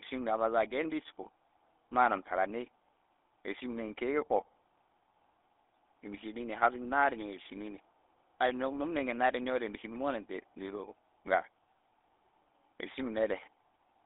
Êrši mire re amma za gêyindin cikuu, manam hanani êrši mire ini kogo êršini ni halnar ni êršini ni. Ai nuu num nire ginna re êršini moore dêri woo gal. Êrši mire re